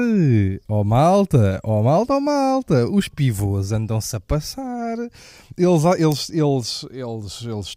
Oh malta, oh malta, oh malta. Os pivôs andam-se a passar. Eles, eles, eles, eles, eles